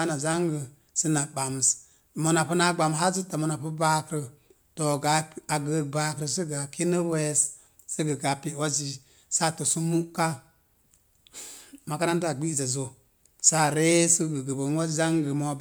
na zanga səna bəms, mona pu naa gbam haa zotta mona pu baakrə, to, gə a səək baakrə səgə a kinə we̱e̱s səgəgə a pe wazzi saa tosu mu'ka makarantaa gbi'zazzə saa ree sə gəgə bən waz zangə moo